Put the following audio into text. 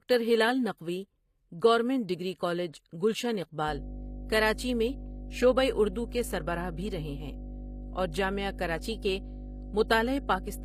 doctor Hilal Naqvi government degree college, Gulshan Iqbal ,Karachi میں شعبہ اردو کے سربراہ بھی رہے ہیں اورجامعہ کراچی کے مطالعہ پاکستان